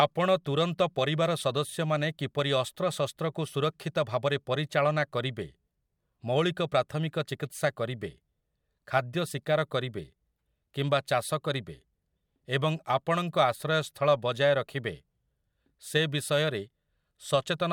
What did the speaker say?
ଆପଣଙ୍କ ତୁରନ୍ତ ପରିବାର ସଦସ୍ୟମାନେ କିପରି ଅସ୍ତ୍ରଶସ୍ତ୍ରକୁ ସୁରକ୍ଷିତ ଭାବରେ ପରିଚାଳନା କରିବେ, ମୌଳିକ ପ୍ରାଥମିକ ଚିକିତ୍ସା କରିବେ, ଖାଦ୍ୟ ଶିକାର କରିବେ କିମ୍ବା ଚାଷ କରିବେ ଏବଂ ଆପଣଙ୍କ ଆଶ୍ରୟସ୍ଥଳବଜାୟ ରଖିବେ ସେ ବିଷୟରେ ସଚେତନ